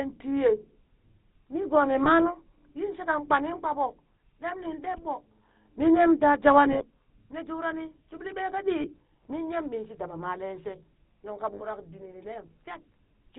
tii yee nigoomimanu yin shika kpanin kpaɓoo ɗeb nin ɗeb boo, nii nem daa jwani nele jur ni jobli ɓee kaa ɗii, min yem min shii daba male shee, nuŋ ka ɓurak dini ni nem fek,